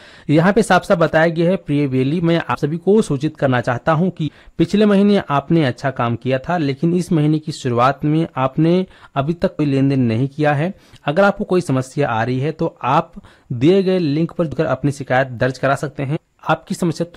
यहाँ पे साफ साफ बताया गया है प्रिय वेली मैं आप सभी को सूचित करना चाहता हूँ कि पिछले महीने आपने अच्छा काम किया था लेकिन इस महीने की शुरुआत में आपने अभी तक कोई लेन देन नहीं किया है अगर आपको कोई समस्या आ रही है तो आप दिए गए लिंक पर जुड़कर अपनी शिकायत दर्ज करा सकते हैं आपकी समस्या